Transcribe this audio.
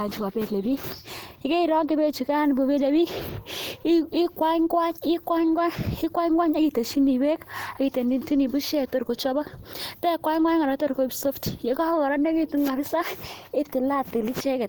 chu kobelebiik. Ye keirongi beechugan ko belebiik ikwanykwany ikwany kwany ak itesyini beek ak iteshini bushek tor kochobok. Te kwanykwany kora tor koik soft. Ye kagokoronegitun kabisa itilatil icheget